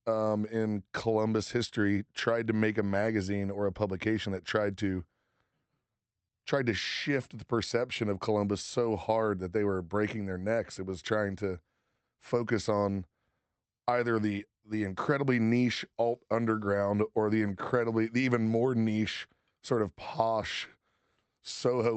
um, in Columbus history tried to make a magazine or a publication that tried to tried to shift the perception of Columbus so hard that they were breaking their necks. It was trying to focus on either the the incredibly niche alt underground or the incredibly the even more niche sort of posh Soho